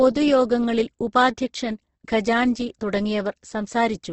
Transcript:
പൊതു യോഗങ്ങളിൽ ഉപാധ്യക്ഷൻ ഖജാൻജി തുടങ്ങിയവർ സംസാരിച്ചു